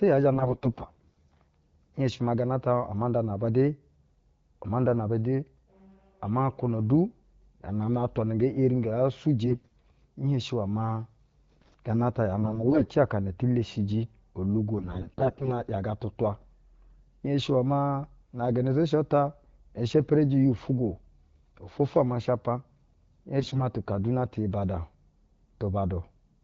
iyi ɛɛ zhɛ nab u tupa, nhenshi ma agama ata ama nda na-aba de, ama nda na-aba de, ama kwuna du, na-amɛ atwa na nge ‘yeri nga suje. Nheshi iwɛ maa gana ata yaa namɛ uwa ici aka na eti leshiji olugwo na ɛti zhɛ tu na ‘yage tutwa. Nhenshi iwɛ maa ogana zeshuɧ ata, e shepereji iyi-ufwugwo, ofwo-ofwo ama nshapo. Nheshi maa tu kaduna, tu ibadan, tu